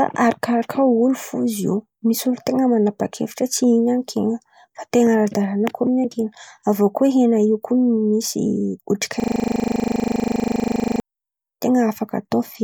arakaràka olo fo zo; misy olo ten̈a manapa-kevitra tsy ihin̈an-ken̈a. Fa ten̈a ara-dalàn̈a koa mihin̈an-ken̈a, avô koa hen̈a io kony misy otrik'aina atao, ten̈a afaka atao